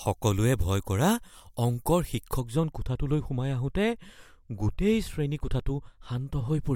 সকলোৱে ভয় কৰা অংকৰ শিক্ষকজন কোঠাটোলৈ সোমাই আহোঁতে গোটেই শ্ৰেণীকোঠাটো শান্ত হৈ